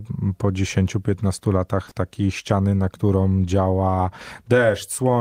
po 10-15 latach takiej ściany, na którą działa deszcz,